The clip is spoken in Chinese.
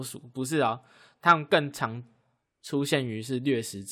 鼠不是啊，它们更常出现于是掠食者，